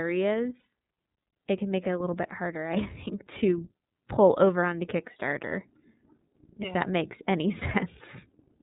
areas, it can make it a little bit harder, I think, to pull over onto Kickstarter. Yeah. If that makes any sense.